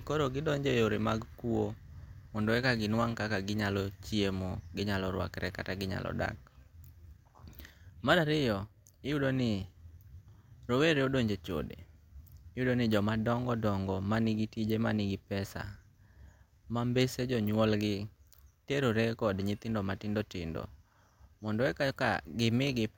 koro gidonje e yore mag kuo mondo eka ginwang' ekagi nyalo chiemo, ginyalo rwakre kata ginyalo dak. Marariyo iyudo ni rowere odonje e chode iyudo ni joma dongo' dongo' manigi tije manigi pesa ma mbese jo nyuolgi terore kod nyithindo matindo tindo, mondo eka eka gimigi